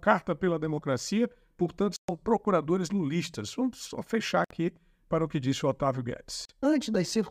Carta pela Democracia, portanto, são procuradores lulistas. Vamos só fechar aqui para o que disse o Otávio Guedes. Antes das